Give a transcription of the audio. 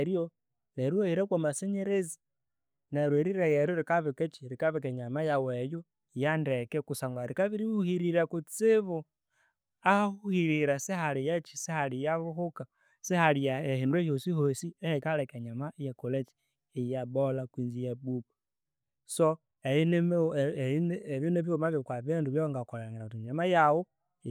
eryo neryo iwahira kwa masanyarazi. Neryo eriregha eryo rikabikaki, rikabika enyama yaghu eyo yandeke kusangwa yikabya iyihuhurire kutsibu. Ahahuhirire sihaliyaki, sihaliya obuhuka, sihaliya ehindu hyosihyosi ehikaleka enyama iyabolha kwisi iya buba. So eyo ebyonibighuma bya kwabindu ebya wangakolha erilhangira ghuthi enyama yaghu